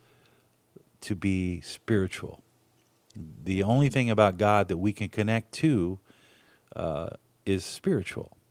to be spiritual. The only thing about God that we can connect to uh, is spiritual.